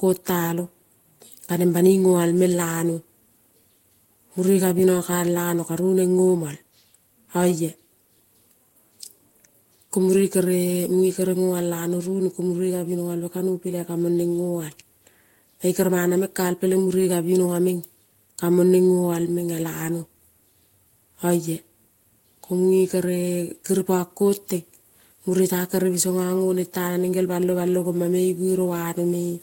kong talong kaneng banoi ngoal meng lano. Mure kabiina ka al lano karu neng ngomal oia. Ko mure kere mue kere ngoal lano roni ko mure gabinogalve kanopilai kamang neng ngoal. Mae mana meng ka al peleng mure gavnoga meng amang neng ngoal meng ala no oia. Ko munge kere kiripang kang teng mure ta kere biso nga ngo neng ta naneng gel balo, balo gomame i vere vaneng me